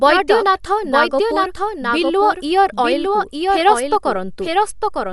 product 'Baidyanath Nagpur ବିଲ୍ୱ ear oil' କୁ ଫେରସ୍ତ